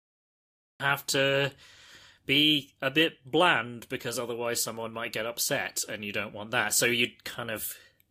woman, have to be a bit bland because otherwise someone might get upset and you don't want that. So you kind of